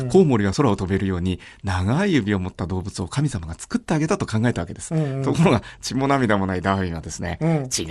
うん、コウモリが空を飛べるように長い指を持った動物を神様が作ってあげたと考えたわけです。うんうん、ところが血も涙もないダーウィンはですね、うん、違